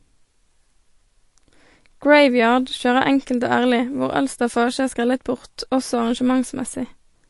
Graveyard kjører enkelt og ærlig, hvor all staffasje er skrellet bort også arrangementsmessig.